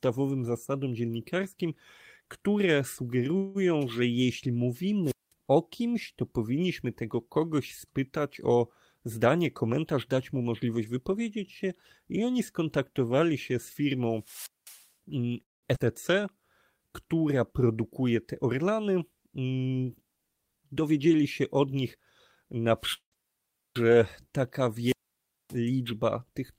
podstawowym zasadom dziennikarskim, które sugerują, że jeśli mówimy o kimś, to powinniśmy tego kogoś spytać o zdanie, komentarz, dać mu możliwość wypowiedzieć się. I oni skontaktowali się z firmą STC, która produkuje te orlany. Mm, dowiedzieli się od nich na że taka liczba tych